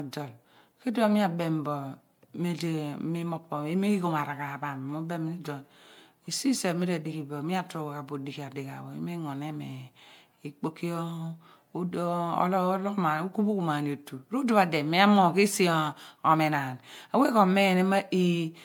adol iduon mia blem bo mem di mem mo opo emighom araghaaph pha mi mi ubem ni iduon esi phi si phe mi ra dighi bo mi atugha bo odighi adighaagh mignonimi ikpoki ologhom mani oguphoghomaani otu rodom pga adien mia amoghni esi ominani awe ko miini mo iimo